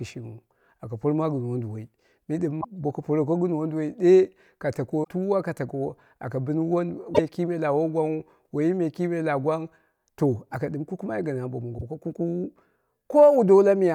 kɨshimiu aka porma gɨn wonduwoi, me ɗɨm boko poroko gɨn wonduwoi, ɗe ka tako, tuwa ka tako aka ɓɨn won ta kime la woi gwangnghu, woiyi me kɨme la gwong. To aka ɗɨm kukumai gɨn ambo mongo boko kukuwu ko wu dowa la miya